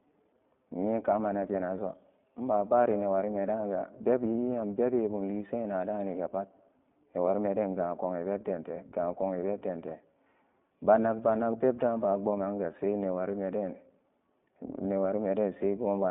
nyenkaran managananso i ba bari newuri me daanga bebi i nyam bebe bumlisin naa deniga newari meden gaan koa beb den te koi beb dente banak banak beb daan ba pbomanga se newarimeden newari meden goon